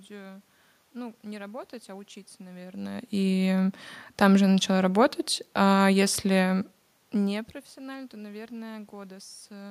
студию. Ну, не работать, а учиться, наверное. И там же начала работать. А если не профессионально, то, наверное, года с